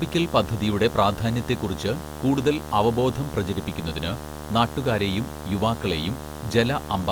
പദ്ധതിയുടെ പ്രാധാന്യത്തെക്കുറിച്ച് കൂടുതല്‍ അവബോധം പ്രചരിപ്പിക്കുന്നതിന് നാട്ടുകാരെയും യുവാക്കളെയും ജല